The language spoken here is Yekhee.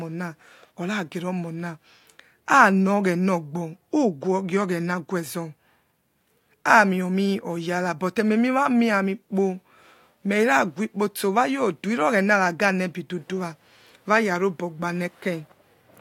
orage nomons anogthened ogbo ugiogena que zor ami omi oyars, ememiwanive ami kpo meriragwe, ikpotso iro ghens na nagi amebi dudu wa waya robogbaneke